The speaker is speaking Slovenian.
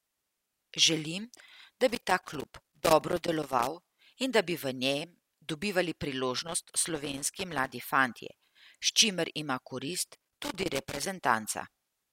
Želim, da bi ta klub dobro deloval in da bi v njem dobivali priložnost slovenski mladi fantje, s čimer ima korist tudi reprezentanca.